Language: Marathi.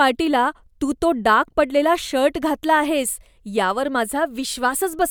पार्टीला तू तो डाग पडलेला शर्ट घातला आहेस यावर माझा विश्वासच